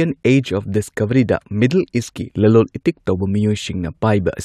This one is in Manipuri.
ꯑꯦꯖ ꯑꯣꯐ ꯗꯤꯁꯀꯣꯚꯔꯤꯗ ꯃꯤꯗꯜ ꯏꯁꯠꯀꯤ ꯂꯂꯣꯜ ꯏꯇꯤꯛ ꯇꯧꯕ ꯃꯤꯑꯣꯏꯁꯤꯡꯅ ꯄꯥꯏꯕ